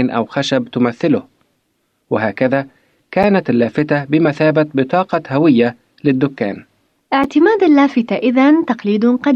أو خشب تمثله وهكذا كانت اللافتة بمثابة بطاقة هوية للدكان اعتماد اللافتة إذا تقليد قديم